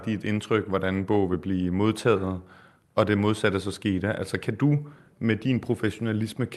dit indtryk, hvordan bog vil blive modtaget, og det modsatte så skete? Altså kan du med din professionalisme, kan